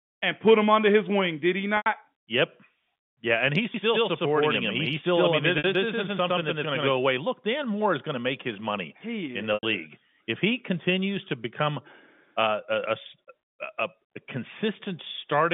and put him under his wing, did he not? Yep. Yeah, and he's still supporting him. He's still, I mean, this this isn't something that's going to go away. Look, Dan Moore is going to make his money he in is. the league. If he continues to become a, a, a consistent starting